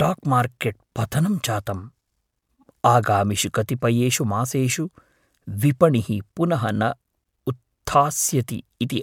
stock market पतनं जातम्, आगामिषु कतिपयेषु मासेषु विपणिः पुनः न उत्थास्यति इति